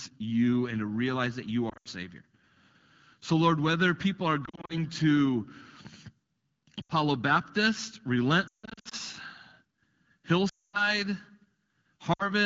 you and to realize that you are a Savior. So, Lord, whether people are going to Apollo Baptist, Relentless, Hillside, Harvest,